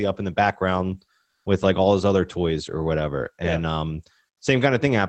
up in the background with like all his other toys or whatever. Yeah. And um, same kind of thing happened.